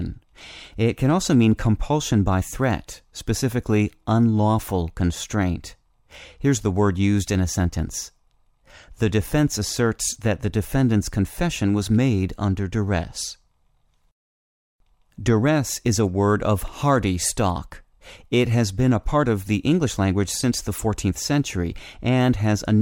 It can also mean compulsion by threat, specifically unlawful constraint. Here's the word used in a sentence. The defense asserts that the defendant's confession was made under duress. Duress is a word of hardy stock. It has been a part of the English language since the 14th century and has a